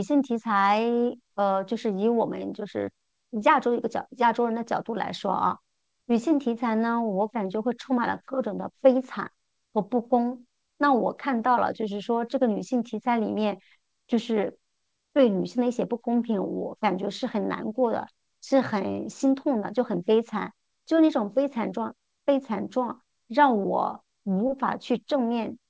性题材，呃，就是以我们就是亚洲一个角亚洲人的角度来说啊，女性题材呢，我感觉会充满了各种的悲惨和不公。那我看到了，就是说这个女性题材里面，就是对女性的一些不公平，我感觉是很难过的，是很心痛的，就很悲惨，就那种悲惨状悲惨状。让我无法去正面